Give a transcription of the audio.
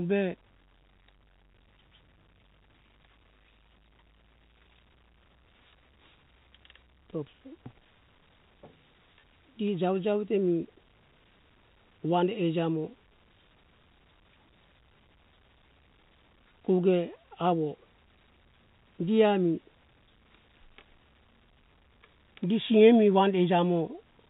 be top gi jawo jawo te mi wande eija mo koge awo gi ami gi seimi wande ijamo